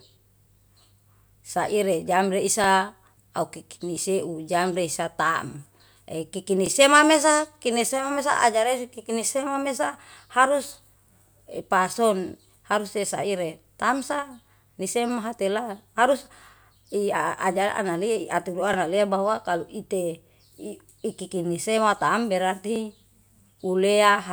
Saire jamrii sa au kikini seu jamresa taem. Ekikini sema mesa kini sema mesa ajaresi kikini sema mesa harus pahson. Harus sesaire, tamsa nisemhatela harus iajari anali atu analeba wah kalu ite ikikini sema tam berarti ulea